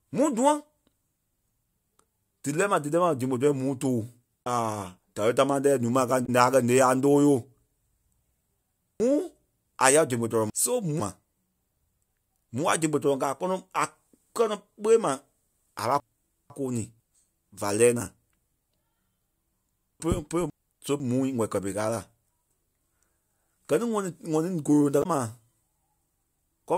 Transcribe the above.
Mûu dûaŋ dí lɛ́ɛ ma dí lɛ́ɛ ma zegbe-tɔrɔŋ e mûu tóo. aaaa da dáre támaa lɛ́ɛ ǹúu ma ka la kɛ ǹêi a ńdoo yoo. So mûu a yao zegbe-tɔrɔŋ ma. Mûu a zegbe-tɔrɔŋ kaa kpɔnɔ a kɛ̀ nɔ kpɛi ma a pâi kɔɔnii va lɛɛ naa. So pere- pere mûui wɔ̀ kɛ́ pere kaa la. Gɛ ni ŋɔni ŋɔni gúro da kɛ̀